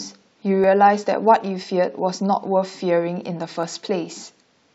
you realise that what you feared was not worth fearing in the first place